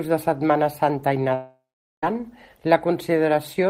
de Setmana Santa i tindran, la consideració